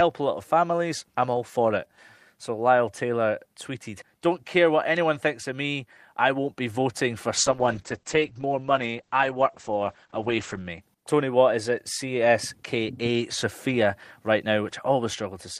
help a lot of families, I'm all for it." So Lyle Taylor tweeted, Don't care what anyone thinks of me, I won't be voting for someone to take more money I work for away from me. Tony Watt is at CSKA Sofia right now, which I always struggle to